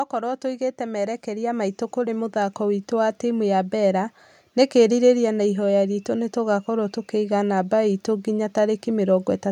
"Onokorwo tũigĩte merekeria maitũ kũrĩ mũthako witũ na timũ ya bella , nĩkĩrirĩrĩria na ihoya ritũ nĩtũgakorwo tũkĩiga namba itũ nginya tarĩkĩ 30